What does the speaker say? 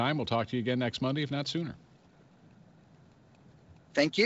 time. We'll talk to you again next Monday, if not sooner. Thank